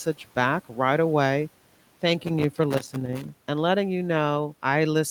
message back right away thanking you for listening and letting you know I listened